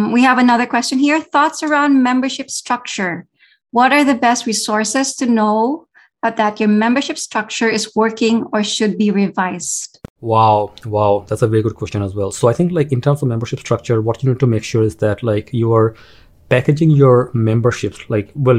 we have another question here. Thoughts around membership structure. What are the best resources to know that your membership structure is working or should be revised? Wow, wow, that's a very good question as well. So I think like in terms of membership structure, what you need to make sure is that like you are packaging your memberships like well